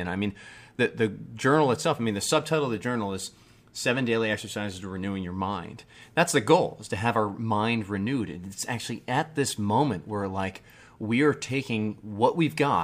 I mean, the the journal itself. I mean, the subtitle of the journal is seven daily exercises to renewing your mind. That's the goal is to have our mind renewed. And it's actually at this moment where like we are taking what we've got,